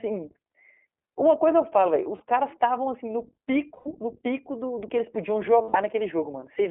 assim. Uma coisa eu falo, velho, os caras estavam assim no pico, no pico do, do que eles podiam jogar naquele jogo, mano. Você